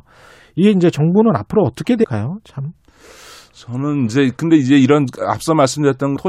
이게 이제 정부는 앞으로 어떻게 할까요? 참 저는 이제 근데 이제 이런 앞서 말씀드렸던